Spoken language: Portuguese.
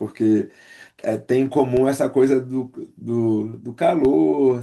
porque é, tem em comum essa coisa do, do, do calor